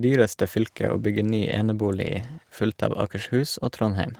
dyreste fylket å bygge ny enebolig i, fulgt av Akershus og Trondheim.